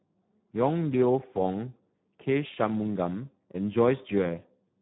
Yong Lew Foong K Shanmugam and Joyce Jue